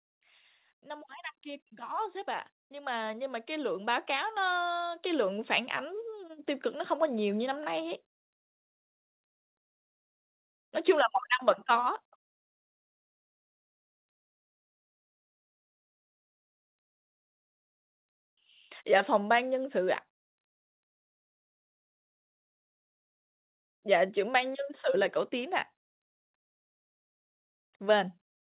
năm ngoái năm kia cũng có sếp ạ nhưng mà nhưng mà cái lượng báo cáo nó cái lượng phản ánh tiêu cực nó không có nhiều như năm nay ấy. nói chung là mỗi năm vẫn có dạ phòng ban nhân sự ạ dạ trưởng ban nhân sự là cậu Tiến ạ vâng